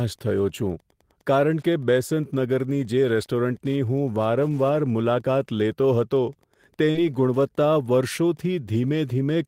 થયો છું, કારણ કે બેસંત નગરની જે રેસ્ટોરન્ટની હું વારંવાર મુલાકાત લેતો હતો, તેની ગુણવત્તા વર્ષોથી ધીમે ધીમે